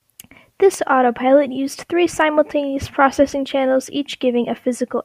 This autopilot used three simultaneous processing channels each giving a physical